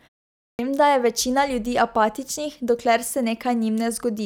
Vem, da je večina ljudi apatičnih, dokler se nekaj njim ne zgodi.